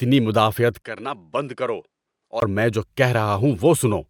اتنی مدافعت کرنا بند کرو اور میں جو کہہ رہا ہوں وہ سنو۔